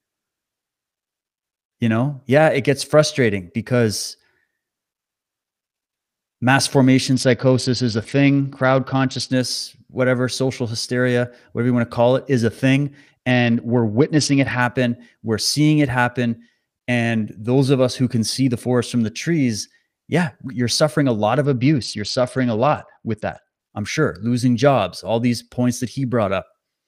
you know yeah it gets frustrating because mass formation psychosis is a thing crowd consciousness whatever social hysteria whatever you want to call it is a thing and we're witnessing it happen we're seeing it happen and those of us who can see the forest from the trees, yeah, you're suffering a lot of abuse. You're suffering a lot with that, I'm sure. Losing jobs, all these points that he brought up.